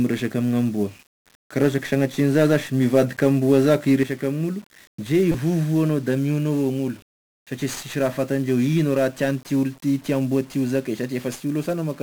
miresaka amign'amboa, ka raha zaky sagnatria agn'iza zash mivadiky amboa za ke hiresaka amin'olo, ndre hivovo anao da miogno avao gny olo satria sisy raha fantandreo, ino raha tiàgn'ity olo ty, ty amboa ty hozakay, satria efa sy olo hasagna manko